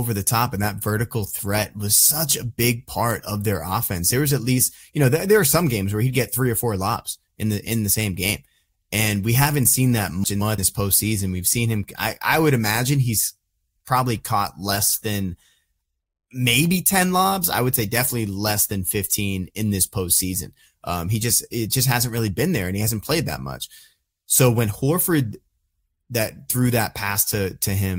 over the top and that vertical threat was such a big part of their offense. There was at least, you know, th- there are some games where he'd get three or four lobs in the in the same game. And we haven't seen that much in this postseason. We've seen him, I, I would imagine he's probably caught less than maybe 10 lobs. I would say definitely less than 15 in this postseason. Um, he just it just hasn't really been there and he hasn't played that much. So when Horford that threw that pass to to him